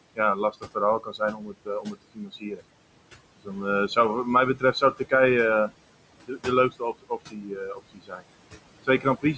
ja, lastig verhaal kan zijn om het, om het te financieren. Dus dan zou, wat mij betreft, zou Turkije de, de leukste optie, optie zijn. Twee Grand Prix